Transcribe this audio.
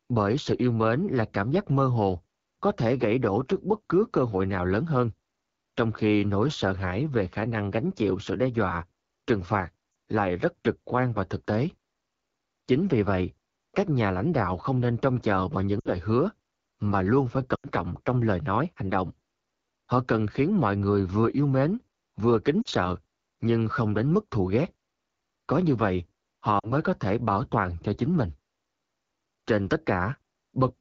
bởi sự yêu mến là cảm giác mơ hồ có thể gãy đổ trước bất cứ cơ hội nào lớn hơn trong khi nỗi sợ hãi về khả năng gánh chịu sự đe dọa trừng phạt lại rất trực quan và thực tế chính vì vậy các nhà lãnh đạo không nên trông chờ vào những lời hứa mà luôn phải cẩn trọng trong lời nói hành động họ cần khiến mọi người vừa yêu mến vừa kính sợ nhưng không đến mức thù ghét có như vậy họ mới có thể bảo toàn cho chính mình trên tất cả bậc